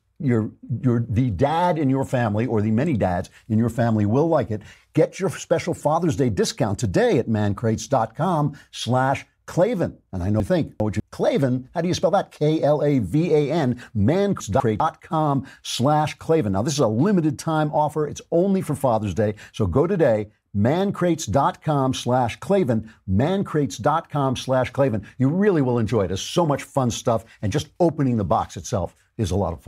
your your the dad in your family or the many dads in your family will like it. Get your special Father's Day discount today at mancrates.com slash Klavan. And I know what you think. Klavan, how do you spell that? K-L-A-V-A-N, mancrates.com slash Klavan. Now, this is a limited time offer. It's only for Father's Day. So go today, mancrates.com slash Klavan, mancrates.com slash Klavan. You really will enjoy it. It's so much fun stuff. And just opening the box itself is a lot of